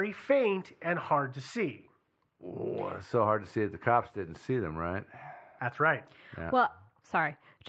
faint and hard to see. Oh, so hard to see that the cops didn't see them, right? That's right. Yeah. Well, sorry,